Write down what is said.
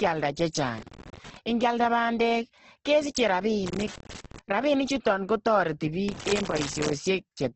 asikyaldaa che chaang pandeek ii kesichei rapinik ,rapinik chutoon kotaretii biik en boisiosiek